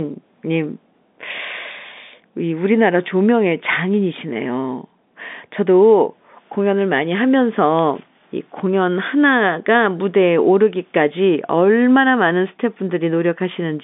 이 우리나라 조명의 장인이시네요. 저도 공연을 많이 하면서 이 공연 하나가 무대에 오르기까지 얼마나 많은 스태프분들이 노력하시는지